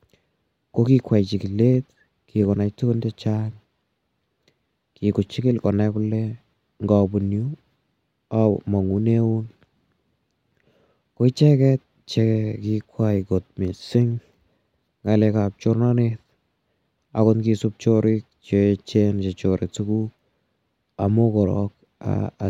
ko kikoyai chikilet, kikonai tugun che chang'. Kikochikil konai kole ngapun yu amang'une yun. Ko icheget che kikoyai kot missing' ng'alek ap chornanet. Agot ngisup choriik che echen che chore tuguk amu korok